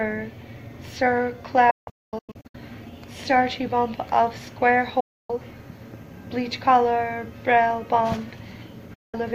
Sir clavicle. Starchy bump of square hole. Bleach collar. Braille bump.